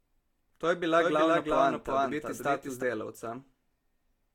To je bila glavna poanta, dobiti status delavca.